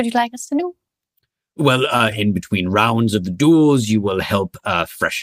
would you like us to do? well, uh, in between rounds of the duels, you will help uh, freshen